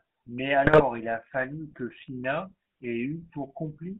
mais alors il a fallu que Phina ait eu pour complice…